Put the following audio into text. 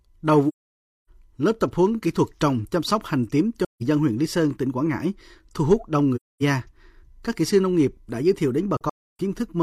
Đầu vụ lớp tập huấn kỹ thuật trồng chăm sóc hành tím cho dân huyện Lý Sơn, tỉnh Quảng Ngãi thu hút đông người gia. Các kỹ sư nông nghiệp đã giới thiệu đến bà con nhiều kiến thức